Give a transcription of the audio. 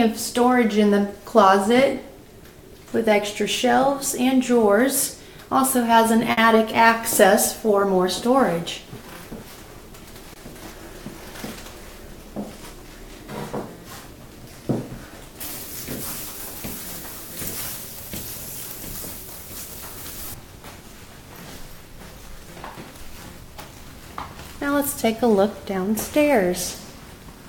of storage in the closet with extra shelves and drawers also has an attic access for more storage. Now let's take a look downstairs.